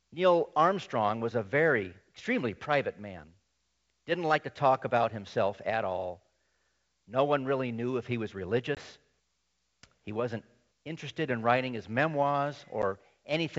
Neil Armstrong was a very, extremely private man. Didn't like to talk about himself at all. No one really knew if he was religious. He wasn't interested in writing his memoirs or anything